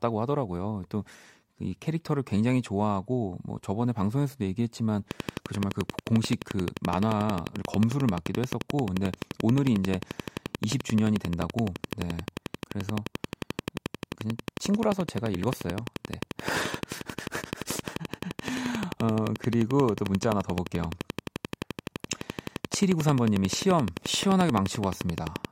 맞다고 하더라고요. 또 이 캐릭터를 굉장히 좋아하고 뭐 저번에 방송에서도 얘기했지만 그 정말 그 공식 그 만화를 검수를 맡기도 했었고 근데 오늘이 이제 20주년이 된다고 네 그래서 그냥 친구라서 제가 읽었어요. 네. 어 그리고 또 문자 하나 더 볼게요. 7293번님이 시험 시원하게 망치고 왔습니다.